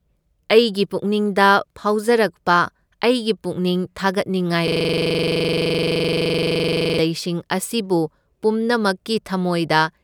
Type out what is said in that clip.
ꯑꯩꯒꯤ ꯄꯨꯛꯅꯤꯡꯗ ꯐꯥꯎꯖꯔꯛꯄ ꯑꯩꯒꯤ ꯄꯨꯛꯅꯤꯡ ꯊꯥꯒꯠꯅꯤꯡꯉꯥꯏ ꯂꯩꯁꯤꯡ ꯑꯁꯤꯕꯨ ꯄꯨꯝꯅꯃꯛꯀꯤ ꯊꯝꯃꯣꯏꯗ